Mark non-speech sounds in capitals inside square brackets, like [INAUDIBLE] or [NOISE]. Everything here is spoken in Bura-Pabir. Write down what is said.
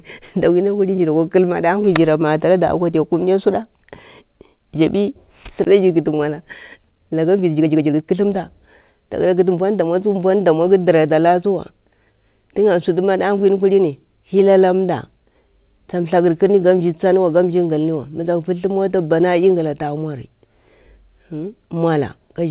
na kulini tuu girakwa khal maɗa ukwai gira matalaɗa aƙwati kumya suɗa, jebe jirpulah girpulah gir khata mbwalah lalaah bir jikah jikah gir lathlamta daƙrah kutu mbwani ɗamwah kha diretalah tsuwah, tan ansuthu, maɗankwi kuthini hilalahnda tan thlakar karni kamji ngalniwa tan thlakur karni gamji tsiniwa, gamji diniwa mtak fultu mota banah england takh nmuri [HESITATION] nmulah kah